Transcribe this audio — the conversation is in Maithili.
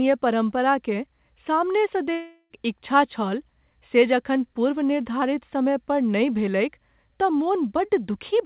परम्पराकेँ सामनेसँ इच्छा छल से जखन पूर्वनिर्धारित समय पर नहि भेलैक तँ मन बड़ दुखी